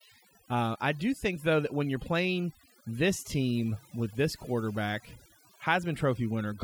Uh, I do think though that when you're playing this team with this quarterback, Heisman Trophy winner,